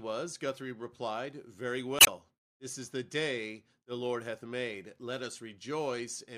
was, Guthrie replied, Very well. This is the day the Lord hath made. Let us rejoice and